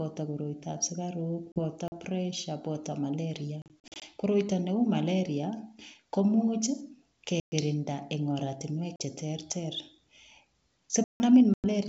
boto koroitab sugaruk, boto presha, boto maleria. Koroito neu malaria komuch kegirinda eng oratinwek che terter. Simanamin maleria,